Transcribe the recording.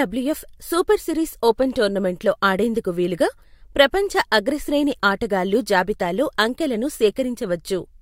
BWF super series open టోర్నమెంట్లలో ఆడేందుకు వీలుగా, ప్రపంచ అగ్రశ్రేణి ఆటగాళ్లు జాబితాలో అంకెలను సేకరించవచ్చు.